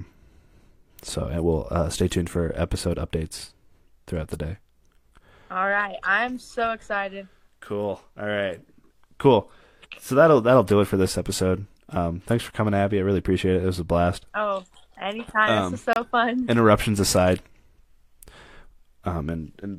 so and we'll uh, stay tuned for episode updates throughout the day. All right, I'm so excited. Cool. All right, cool. So that'll that'll do it for this episode. Um, thanks for coming, Abby. I really appreciate it. It was a blast. Oh, anytime. Um, this is so fun. Interruptions aside, um, and and